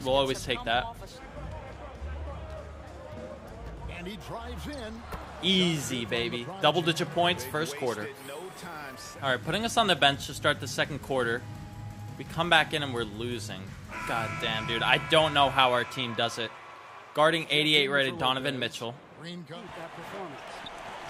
We'll always take that. Easy, baby. Double-digit points, first quarter. All right, putting us on the bench to start the second quarter. We come back in and we're losing. God damn, dude. I don't know how our team does it guarding 88 rated Donovan Mitchell.